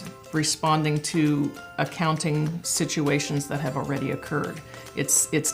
responding to accounting situations that have already occurred. It's, it's